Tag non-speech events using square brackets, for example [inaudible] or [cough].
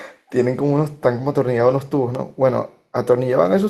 [laughs] tienen como unos, están como atornillados unos tubos, ¿no? Bueno, atornillaban esos